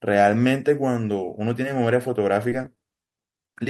realmente cuando uno tiene memoria fotográfica,